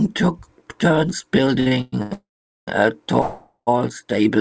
took turns building a tall stable